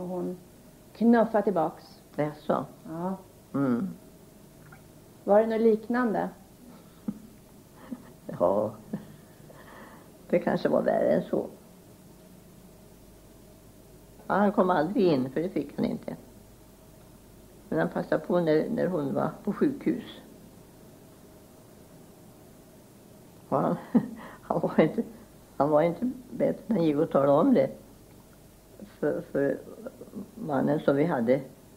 och hon knuffade tillbaks. Jaså? Ja. Mm. Var det något liknande? ja, det kanske var värre än så. han kom aldrig in, för det fick han inte. Men han passade på när, när hon var på sjukhus. han, han, var inte, han var inte bättre än han gick och talade om det för, för mannen som vi hade